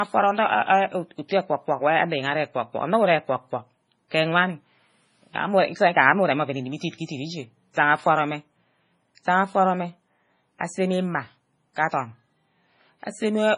aforo utu egwor- gwor wor anor eyen arear egwor-gwor anor wu rear egwor-gwor ke wanni sai ame uru rem oven ukuba idit, ke idit enwe jagha aforomme, jagha oforo me aseme ima ke adorn aseme